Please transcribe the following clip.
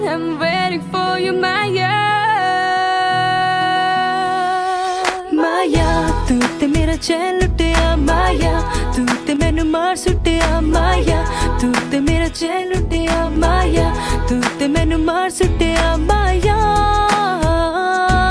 I'm waiting for you, Maya. Maya, tu te mira chen lutea, Maya. ਮੈਨੂੰ ਮਾਰ ਸੁੱਟਿਆ ਮਾਇਆ ਤੂੰ ਤੇ ਮੇਰਾ ਚੈਨ ਲੁੱਟਿਆ ਮਾਇਆ ਤੂੰ ਤੇ ਮੈਨੂੰ ਮਾਰ ਸੁੱਟਿਆ ਮਾਇਆ